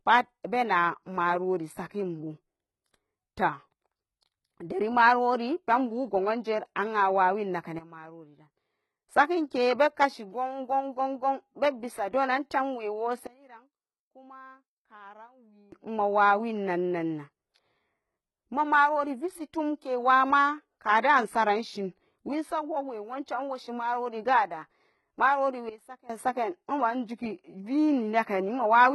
pat bena marori saginbu, tah deri marori penbu gowanje an awawin naganin maroriran sakin ke bekashi gwon gwon gwon gwon bebia donan temwe woseniran kuma karanwi mawawinnar nan, mamarori visi tumke wama kada insaranshin we sac wogwe inwoshi marori kada maroriwe sagan sagan iban jugi nekeni.